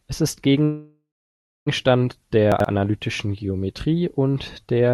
Es ist Gegenstand der analytischen Geometrie und der